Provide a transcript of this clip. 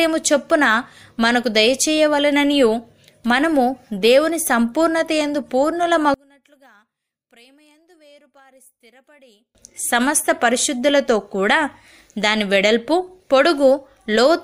చొప్పున మనకు దయచేయవలననియు మనము దేవుని సంపూర్ణత ఎందు పూర్ణుల మగునట్లుగా ప్రేమయందు వేరుపారి స్థిరపడి సమస్త పరిశుద్ధులతో కూడా దాని వెడల్పు పొడుగు లోతు